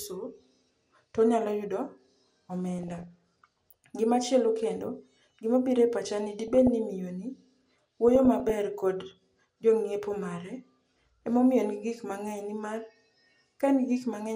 to onyalo yudo omenda. Gimachielo kendo gimabiro e pacha en ni dibed ni miyoni wuoyo maber kod jong'iepo mare emomiyo en gi gik mang'eny nimar ka en gi gik mang'eny